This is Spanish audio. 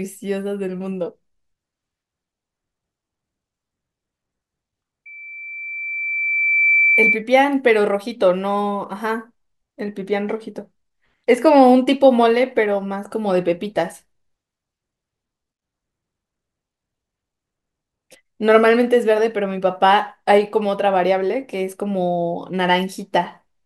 deliciosas del mundo. El pipián, pero rojito, no, ajá, el pipián rojito. Es como un tipo mole, pero más como de pepitas. Normalmente es verde, pero mi papá hay como otra variable que es como naranjita